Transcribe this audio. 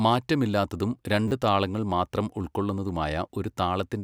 മാറ്റമില്ലാത്തതും രണ്ട് താളങ്ങൾ മാത്രം ഉൾക്കൊള്ളുന്നതുമായ ഒരു താളത്തിന്റെ